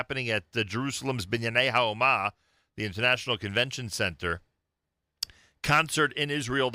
happening at the Jerusalem's Binyanei Haoma, the International Convention Center. Concertinisrael.com,